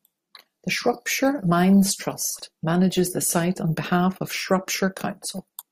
The Shropshire Mines Trust manages the site on behalf of Shropshire Council.